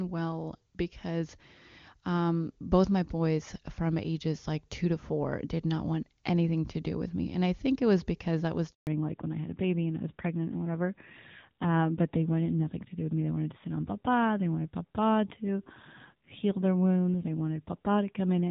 well because um, both my boys from ages like two to four did not want anything to do with me. And I think it was because that was during like when I had a baby and I was pregnant and whatever. Uh, but they wanted nothing to do with me. They wanted to sit on papa. They wanted papa to heal their wounds. They wanted papa to come in at